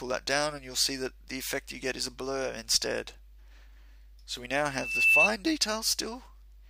that down and you'll see that the effect you get is a blur instead. So we now have the fine details still,